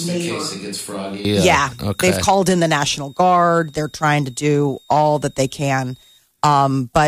neighbor. in case it gets froggy. Uh, yeah. Okay. They've called in the National Guard. They're trying to do all that they can. Um, but